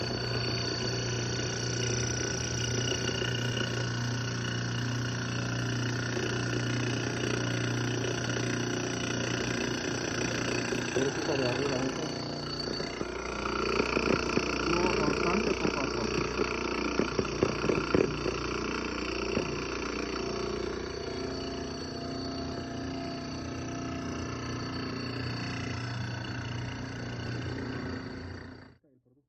¿no? El producto